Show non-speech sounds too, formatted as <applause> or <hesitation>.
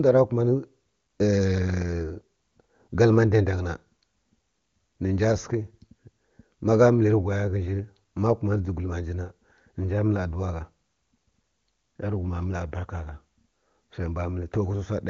ndw ra kumani <hesitation> galamu daidang na ni nja sekə mu gha mi lərə irhai ghə nji ma dəi gul ma nji na na nja məl aduwa gha ni yarighun məl əbarka gha wsa mbw məl ghə zi wsa ɗa